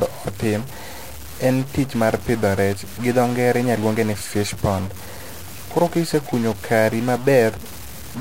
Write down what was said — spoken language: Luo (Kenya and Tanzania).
otim, en tich mar pidho rech. Gi dho ngere inya lwonge ni fish pond. Koro kisekunyo kari maber